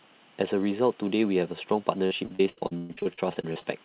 as A result today we have A strong partnership based on mutual trust and respect